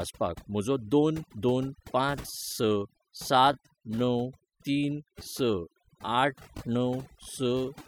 तपासपाक म्हजो दोन दोन पांच स सात णव तीन स आठ णव स